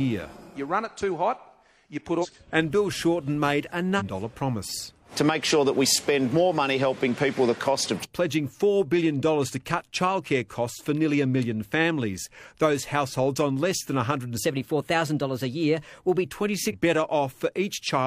year. You run it too hot, you put And Bill Shorten made another dollar promise to make sure that we spend more money helping people with the cost of pledging $4 billion to cut childcare costs for nearly a million families. Those households on less than $174,000 a year will be $26 better off for each child